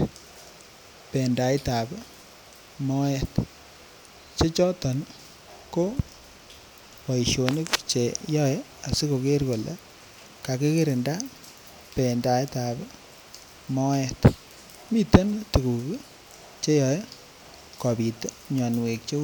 bendietap moet Che choton ko boisionik Che yoe asi koger kole kagikirinda bendietap ab moet miten tuguk Che yoe kobit mianwogik cheu